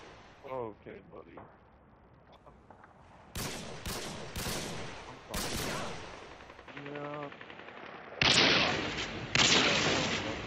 Okay, buddy. No.